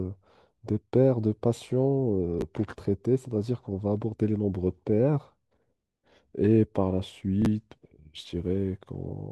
euh, des paires de patients euh, pour traiter, c'est-à-dire qu'on va aborder les nombres pairs et par la suite, je dirais qu'on